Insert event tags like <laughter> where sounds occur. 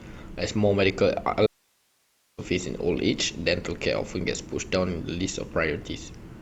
as more medical <hesitation> surface in old age dental care often gets pushed down the list of priorities